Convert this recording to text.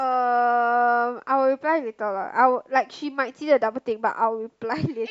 uh I'll reply later lah I'll like she might see the double tick but I'll reply later